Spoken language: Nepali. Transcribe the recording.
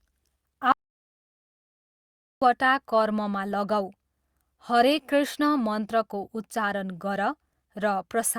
दुईवटा कर्ममा लगाऊ, हरे कृष्ण मन्त्रको उच्चारण गर र